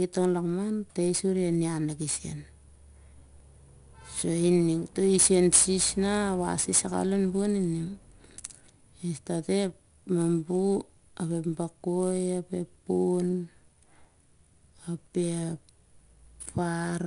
tong lakman, tais ol ian ian i sen. toh risen sis nah wasi sah kawas lon bon ining, ep mambu, ep bakoi, ep pun, ep ap ep far